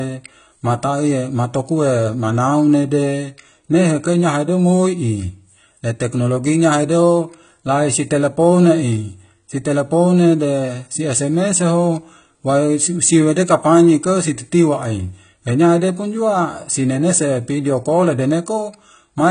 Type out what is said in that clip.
mataiye matokue manaunede nyeheke nyahadeu moi'i. Le teknologinya haido lai sitelepone'i, si teleponede siese meseho wai siwede kapanyeke ke sititiwa aiy nyahedekon jua sinenese pideo kole deneko